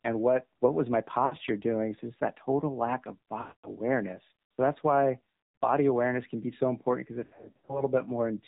and what what was my posture doing? So just that total lack of body awareness. So that's why body awareness can be so important because if I had been a little bit more in